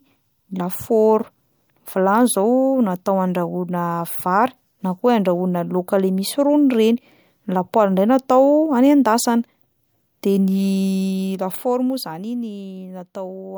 ny lafaoro; vilany zao natao handrahoina vary na koa hoe handrahoina laoka le misy rony reny, lapoaly indray natao hanendasana, de ny lafaoro moa zany iny natao